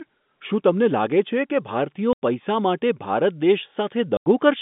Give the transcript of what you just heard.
શું તમને લાગે છે કે ભારતીયો પૈસા માટે ભારત દેશ સાથે દગો કરશે?